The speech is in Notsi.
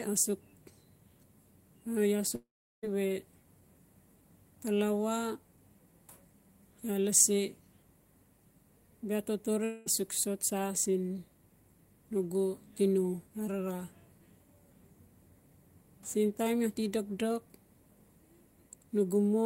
asuk iaa suk we talawa iaa lasi bia totore asuk so tsa siin nugu tino arara. Sin taim iaa ti dokdok nugu mo